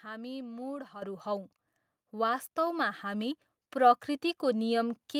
हामी मूढहरू हौँ, वास्तवमा हामी प्रकृतिको नियम के